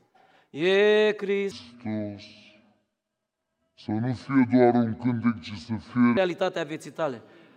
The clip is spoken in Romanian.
E Hristos. Să nu fie doar un cântec, ci să fie realitatea vieții tale.